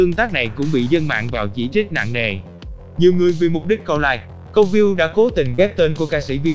tương tác này cũng bị dân mạng vào chỉ trích nặng nề. Nhiều người vì mục đích câu like, câu view đã cố tình ghép tên của ca sĩ Viu